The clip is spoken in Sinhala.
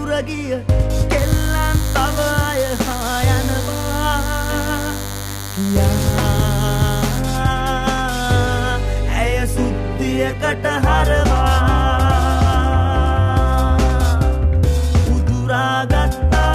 දුරගිය කෙල්ලන් තව අය හා යනවා කියා ඇය සුද්ධියකට හරවා